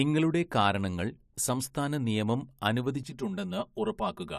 നിങ്ങളുടെ കാരണങ്ങൾ സംസ്ഥാന നിയമം അനുവദിച്ചിട്ടുണ്ടെന്ന് ഉറപ്പാക്കുക.